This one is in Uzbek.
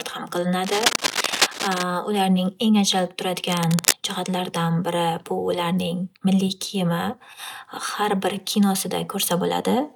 ham qilinadi. ularning eng ajralib turidigan jihatlaridan biri bu ularning milliy kiyimi har bir kinosida ko'rsa bo'ladi.